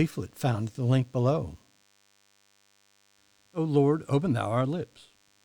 leaflet found at the link below. O Lord, open thou our lips